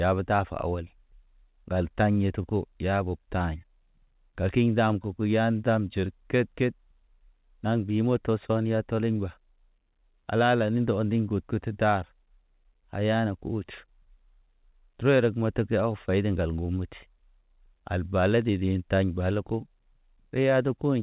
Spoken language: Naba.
yabe tafa awal gal taɲ yetko yaɓob taɲ. Kakiŋ ndam kuku ya ndam jer ket- ket, naŋgi moto son ya tɔliŋ mba. Ala ni ndɔŋ ondiŋ gut kutu dar, aya ku ut trerek metek aw fay nde ŋgal ngu muti. Al bala dede taɲ bala kom, re ad kotʃ.